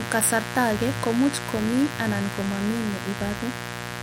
kasarta ag'e ko much ko mii anan komamii ne ibaru